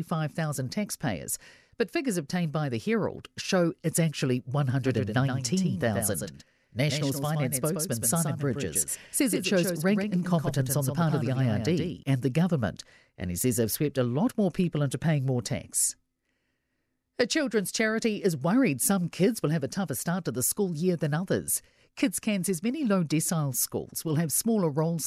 75,000 taxpayers, but figures obtained by the Herald show it's actually 119,000. National's finance spokesman Simon Bridges says it shows rank incompetence on the part of the IRD and the government, and he says they've swept a lot more people into paying more tax. A children's charity is worried some kids will have a tougher start to the school year than others. KidsCan says many low decile schools will have smaller rolls